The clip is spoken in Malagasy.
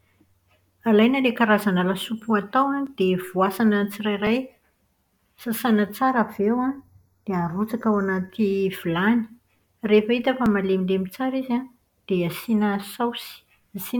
Alaina ilay karazana lasopy ho atao an, dia voasana tsirairay. Sasana tsara avy eo an, dia arotsaka ao anaty vilany. Rehefa hita fa malemy tsara izy an, dia asiana saosy, asiana